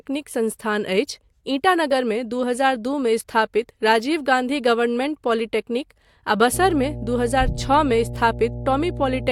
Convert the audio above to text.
संस्थान अछि, ईटानगरमे दू हजार दू मे स्थापित राजीव गान्धी गवर्नमेंट पॉलिटेक्निक आ बसरमे दू हजार छओ मे स्थापित टोमी पॉलिटेक्निक